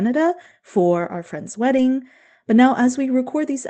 Canada for our friend's wedding. But now, as we record these